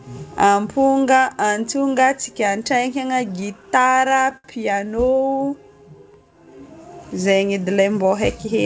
Amponga, antsonga, tsikantraikana, gitara, piano, zegny edy ilay mbo haiky hely